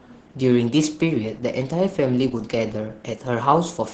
during this period the entire family would gather at her house for